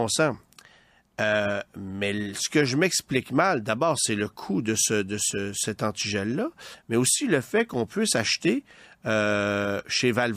sens. Euh, mais ce que je m'explique mal, d'abord, c'est le coût de, ce, de ce, cet antigel-là, mais aussi le fait qu'on puisse acheter euh, chez